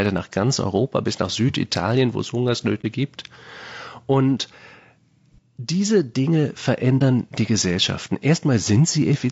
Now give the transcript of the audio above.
nach ganz Europa bis nach Süditalien, wo es Hungersnöte gibt. Und diese Dinge verändern die Gesellschaften. Erstmal sind sie